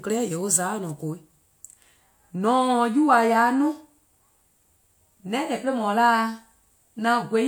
'klei' or za 'de :an-a'a: :koo: 'weh. :mor :on se :an 'yuba yai' kpa, 'de :on 'ye :ao 'an gweh